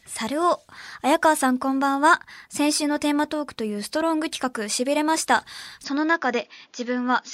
サルオ。綾川さんこんばんは。先週のテーマトークというストロング企画、痺れました。その中で、自分はス